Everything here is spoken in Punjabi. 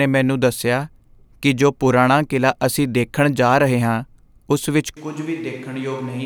ਮੈਨੂੰ ਦੱਸਿਆ ਕੀ ਜੋ ਪੁਰਾਣਾ ਕਿਲ੍ਹਾ ਅਸੀਂ ਦੇਖਣ ਜਾ ਰਹੇ ਹਾਂ ਉਸ ਵਿੱਚ ਕੁੱਝ ਵੀ ਦੇਖਣ ਯੋਗ ਨਹੀਂ